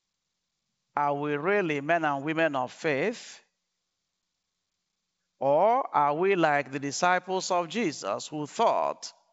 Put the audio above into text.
Are we really men and women of faith? Or are we like the disciples of Jesus who thought